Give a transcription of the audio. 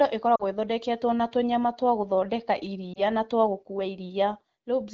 ĩkoragũo ĩthondeketwo nĩ tũnyamũ twa gũthondeka iria na twa gũkua iria(lobes